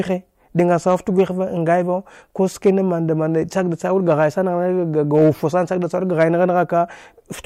saufta gwith va a ngai vau ku skina manda mani a chag da cha aud ga ghai sana ga wufa sana chag da chagaud ga ghai sana fta